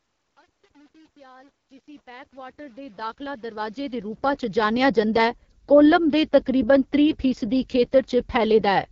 अश्टमुडी कयाल, जिसी बैकवाटर दे दाखला दरवाजे दे रूपा च जानेआ जंदा ऐ, कोल्लम दे तकरीबन त्रीह्‌ फीसदी खेतर च फैले दा ऐ।